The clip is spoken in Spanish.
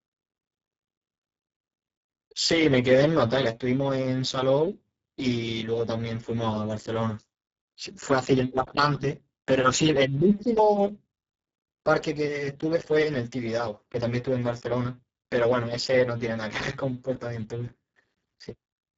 Sí, me quedé en un hotel, estuvimos en Salou y luego también fuimos a Barcelona. Sí, Fue hace ya bastante, pero sí, el último parque que estuve fue en el Tibidabo, que también estuve en Barcelona, pero bueno, ese no tiene nada que ver con PortAventura.